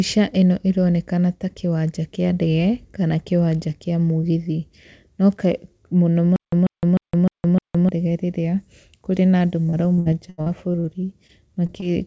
Mbica ĩno ĩronekana ta kĩwanja kĩa ndege, kana kĩwanja kĩa mũgithi. No kaĩ mũno mũno ndege rĩrĩa, kũrĩ na andũ marauma nja wa bũrũri, makĩgũra